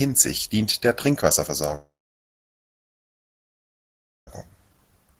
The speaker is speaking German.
Kinzig dient der Trinkwasserversorgung,